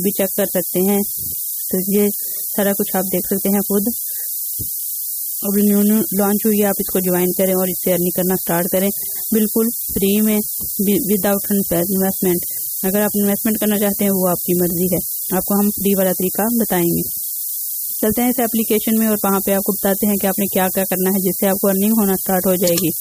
भी चेक कर सकते हैं तो ये सारा कुछ आप देख सकते हैं खुद अभी न्यू न्यू लॉन्च हुई है आप इसको ज्वाइन करें और इससे अर्निंग करना स्टार्ट करें बिल्कुल फ्री में विदाउट इन्वेस्टमेंट अगर आप इन्वेस्टमेंट करना चाहते हैं वो आपकी मर्ज़ी है आपको हम फ्री वाला तरीका बताएंगे चलते हैं इस एप्लीकेशन में और वहाँ पे आपको बताते हैं कि आपने क्या क्या करना है जिससे आपको अर्निंग होना स्टार्ट हो जाएगी